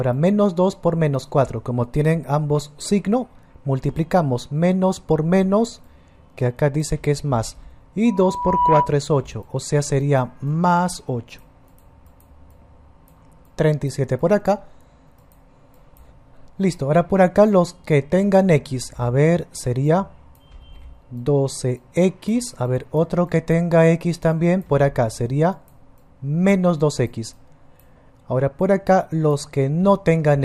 Ahora menos 2 por menos 4, como tienen ambos signo, multiplicamos menos por menos, que acá dice que es más, y 2 por 4 es 8, o sea sería más 8. 37 por acá. Listo, ahora por acá los que tengan X, a ver, sería 12X, a ver, otro que tenga X también por acá, sería menos 2X. Ahora por acá los que no tengan